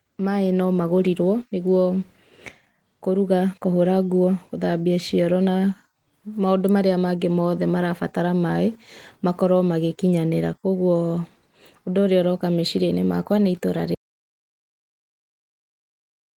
maĩ no magũrirwo nĩgwo kũruga kũhũra nguo gũthambia cioro na maũndũ marĩa mangĩ mothe marabatara maĩ makorwo magĩkinyanĩra kwa ũguo ũndũ ũrĩa ũroka meciria-inĩ makwa nĩ ta itũra